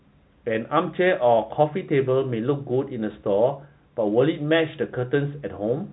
an armchair or coffee table may look good in the store but will it match the curtains at home